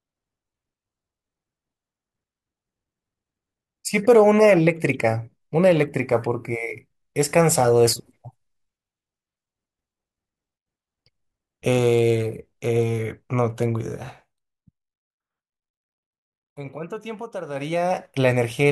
Sí, pero una eléctrica, una eléctrica, porque es cansado eso. Eh, eh, no tengo idea. ¿En cuánto tiempo tardaría la energía